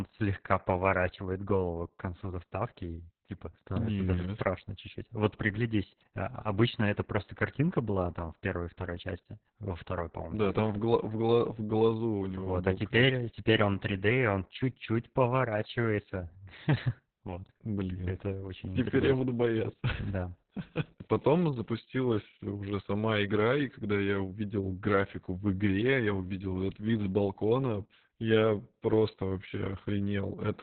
слегка поворачивает голову к концу заставки? Типа становится Нет. даже страшно чуть-чуть. Вот приглядись. А, обычно это просто картинка была там в первой и второй части. Во второй, по-моему. Да, там в, гла- в, гла- в глазу у него. Вот, а теперь, теперь он 3D, и он чуть-чуть поворачивается. Вот. Блин. Это очень Теперь интригует. я буду бояться. Да. Потом запустилась уже сама игра, и когда я увидел графику в игре, я увидел этот вид с балкона, я просто вообще охренел. Это